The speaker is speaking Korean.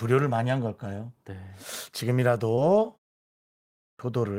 불효를 많이 한 걸까요? 네. 지금이라도 효도를